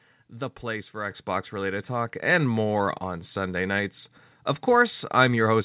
the place for Xbox related talk and more on Sunday nights. Of course, I'm your host,